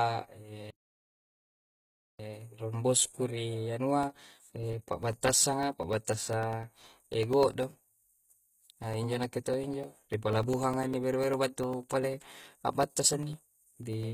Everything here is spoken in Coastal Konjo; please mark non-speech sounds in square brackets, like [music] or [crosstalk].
[hesitation] rung bosku ri anua, [hesitation] pabbattasanga, pabattassang e go' do. Aaa injo nakke to' injo. Ri pelabuhanga inni beru-beru battu pole abbatasa inni, di